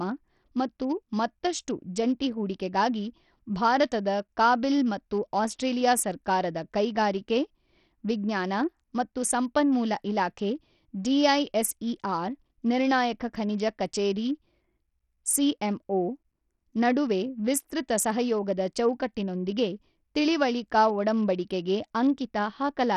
ಮತ್ತು ಮತ್ತಷ್ಟು ಜಂಟಿ ಹೂಡಿಕೆಗಾಗಿ ಭಾರತದ ಕಾಬಿಲ್ ಮತ್ತು ಆಸ್ಟ್ರೇಲಿಯಾ ಸರ್ಕಾರದ ಕೈಗಾರಿಕೆ, ವಿಜ್ಞಾನ ಮತ್ತು ಸಂಪನ್ಮೂಲ ಇಲಾಖೆ ಡಿಐಎಸ್ಇಆರ್ ನಿರ್ಣಾಯಕ ಖನಿಜ ಕಚೇರಿ ಸಿಎಂಒ, ನಡುವೆ ವಿಸ್ತೃತ ಸಹಯೋಗದ ಚೌಕಟ್ಟಿನೊಂದಿಗೆ ತಿಳಿವಳಿಕಾ ಒಡಂಬಡಿಕೆಗೆ ಅಂಕಿತ ಹಾಕಲಾಯಿತು.